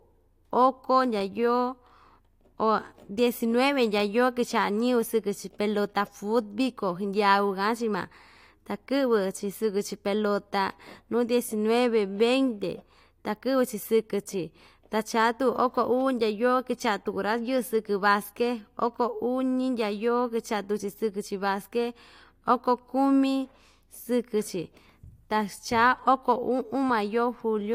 oko ndya yoo diecinueve ndya yoo kicha'a ñɨvɨ sɨkɨ‑chi pelota fut viko hndyau ka'an‑chi ma ta kɨ'vɨ‑chi sɨkɨ‑chi pelota nu diecinueve veinte ta kɨ'vɨ‑chi sɨkɨ‑chi ta chaa tuku oko uu ndya yoo kicha'a tuku ra‑yɨɨ sɨkɨ baske oko uñi ndya yoo kicha'a tuku‑chi sɨkɨ‑chi baske oko kumi sɨkɨ‑chi ta chaa oko u'un ma yoo julio.